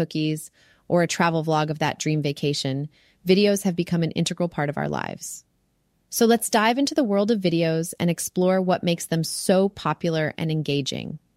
cookies, or a travel vlog of that dream vacation, videos have become an integral part of our lives. So let's dive into the world of videos and explore what makes them so popular and engaging.